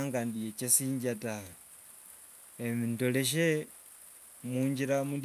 ndichesinga tawe. Ndoreshe munjira mundu